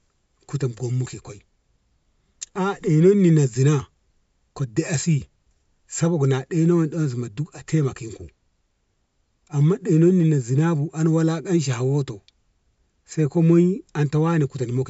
kute gommu ga kai a dennan ni na zina ka daisi sabog denan si a taimako kinko amma ɗenan ni zinabu han wulaƙanci a hawoto sei ka mo anta wane kute